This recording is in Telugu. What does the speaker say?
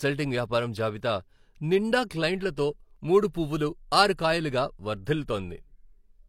కన్సల్టింగ్ వ్యాపారం జాబితా నిండా క్లైంట్లతో మూడు పువ్వులు ఆరు కాయలులా వర్ధిల్లుతోంది.